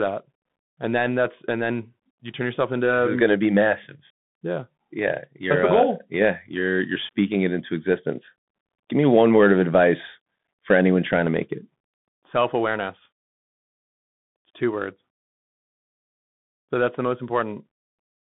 that. And then that's, and then you turn yourself into. This is going to be massive. Yeah. Yeah, that's the uh, goal. Uh, yeah, you're you're speaking it into existence. Give me one word of advice for anyone trying to make it. Self awareness. It's two words, but that's the most important.